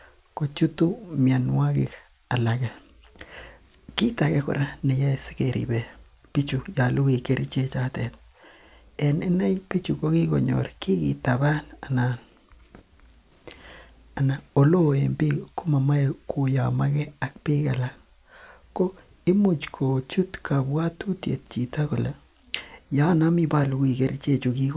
kochutu mionwogik alak, kit age kora neyoe sikeribe bichu yon lukui kerichek chotet en inei bichu kokikonyor kikitaban ana eleoo en biik komomoe koyomo ak biik alak ko imuch kochut kobwotutiet chito kole yeonomii abolukui kerichek chu